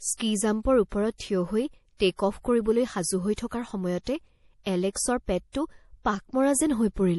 ski জাম্পৰ ওপৰত থিয় হৈ টে'ক অফ কৰিবলৈ সাজু হৈ থকাৰ সময়তে এলেক্সৰ পেটটো পাক মৰা যেন হৈ পৰিল